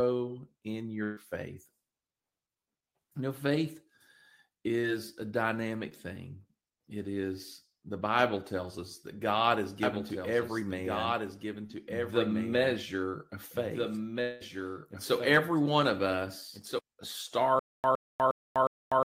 in your faith. You know, faith is a dynamic thing. It is, the Bible tells us that God has given to every man the measure of faith. And so every one of us start